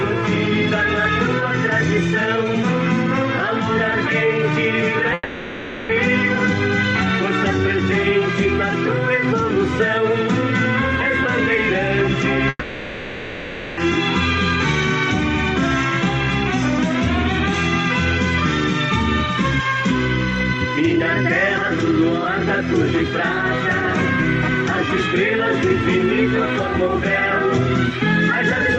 de prata, as estrelas do infinito formam